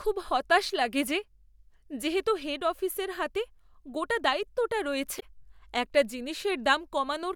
খুব হতাশ লাগে যে, যেহেতু হেড অফিসের হাতে গোটা দায়িত্বটা রয়েছে; একটা জিনিসের দাম কমানোর